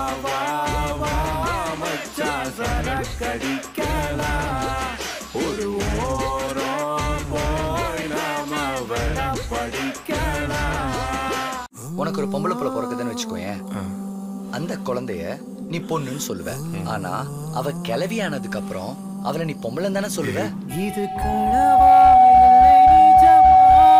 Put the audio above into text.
உனக்கு ஒரு பொம்பளை புள்ள பிறக்குதுன்னு வச்சுக்கோயேன் அந்த குழந்தைய நீ பொண்ணுன்னு சொல்லுவ ஆனா அவ கிளவியானதுக்கு அப்புறம் அவளை நீ பொம்பளை தானே சொல்லுவ இது கனவா நிஜமா